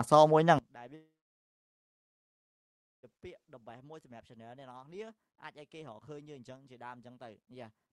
ក្សរមួយហ្នឹងដែលវពាក្យ the best មួយសម្រាប់ channel អ្នកនរគ្នាអាចឲ្យគេរកឃើញយើងអញ្ចឹងជាដើមអញ្ចឹងទៅយ៉ាមិន